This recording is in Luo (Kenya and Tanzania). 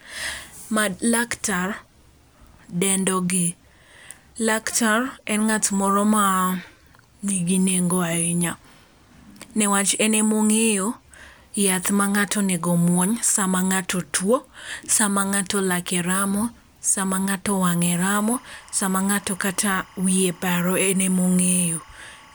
ma laktar dendo gi .Laktar en ng'at moro ma nigi nengo ahinya newach ene mong'eyo yath ma ng'ato onego muony sama ng'ato tuo sama ng'ato lake ramo, sama ngato wamng'e ramo sama ng'ato kata wiye baro en e mong'eyo,